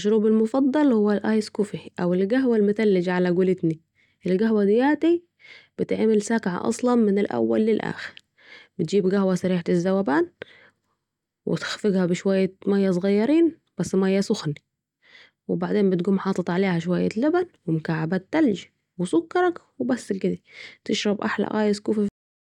مشروبي المفضل هو الايس كوفي او القهوه المتلجه علي قولتنا القهوه دياتي بتتعمل ساقعه اصلا من الاول للاخر بتجيب قهوة سريعة الذوبان وتخفقها بشوية ميه صغيرين بس ميه سخنه وبعدين بتقوم حاطط عليها شوية لبن و مكعبات تلج و سكرك و بس كده تشرب احلي ايس كوفي